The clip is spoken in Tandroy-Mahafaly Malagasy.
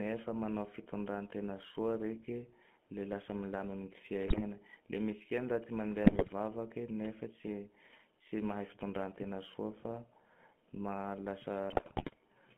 nefa manao fitondran-tegna soa reke. Le lasa milmay am ty fiaignane. Le misy ke ndaty mandeha mivavake nefa tsy tsy mahay fitondra-tegna soa fa lasa